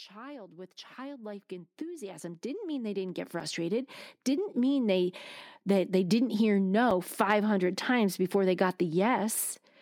child with childlike enthusiasm. Didn't mean they didn't get frustrated, didn't mean they that they didn't hear no 500 times before they got the yes,